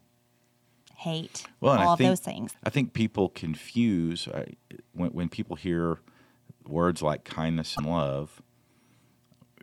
mm-hmm. hate, well, all think, of those things. I think people confuse uh, when, when people hear words like kindness and love,